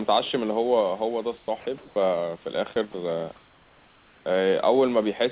متعشم اللي هو هو ده الصاحب ففي الاخر آه، أول ما بيحس